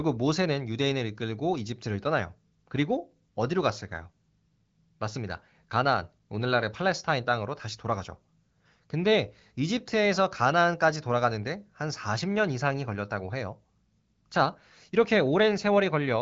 결국 모세는 유대인을 이끌고 이집트를 떠나요. 그리고 어디로 갔을까요? 맞습니다. 가나안, 오늘날의 팔레스타인 땅으로 다시 돌아가죠. 근데 이집트에서 가나안까지 돌아가는데 한 40년 이상이 걸렸다고 해요. 자, 이렇게 오랜 세월이 걸려